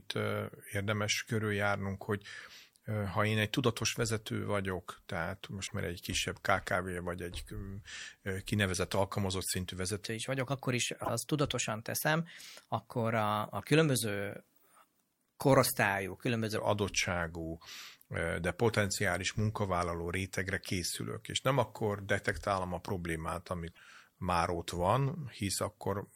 érdemes körüljárnunk, hogy ha én egy tudatos vezető vagyok, tehát most mert egy kisebb KKV vagy egy kinevezett alkalmazott szintű vezető is vagyok, akkor is, azt tudatosan teszem, akkor a, a különböző korosztályú, különböző adottságú, de potenciális munkavállaló rétegre készülök, és nem akkor detektálom a problémát, amikor már ott van, hisz akkor